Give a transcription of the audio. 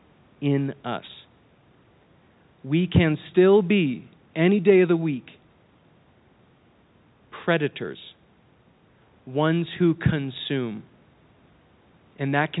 in us. We can still be, any day of the week, predators, ones who consume and that